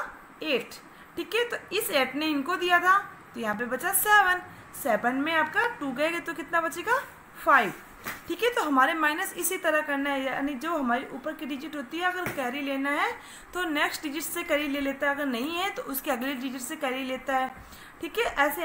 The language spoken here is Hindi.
एट ठीक है तो इस एट ने इनको दिया था तो यहाँ पे बचा सेवन सेवन में आपका टू गए तो कितना बचेगा फाइव ठीक है तो हमारे माइनस इसी तरह करना है यानी जो हमारी ऊपर की डिजिट होती है अगर कैरी लेना है तो नेक्स्ट डिजिट से कैरी ले लेता है अगर नहीं है तो उसके अगले डिजिट से कैरी लेता है ठीक है ऐसे